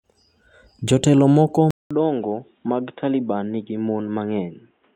Jotelo moko madongo mag Taliban nigi mon mang’eny.